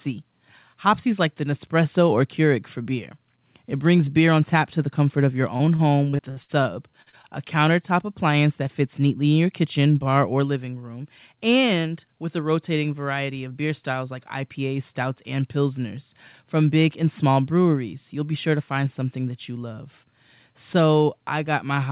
Hopsy's like the Nespresso or Keurig for beer. It brings beer on tap to the comfort of your own home with the Sub, a countertop appliance that fits neatly in your kitchen, bar, or living room and with a rotating variety of beer styles like IPAs, stouts, and pilsners from big and small breweries. You'll be sure to find something that you love. So I got my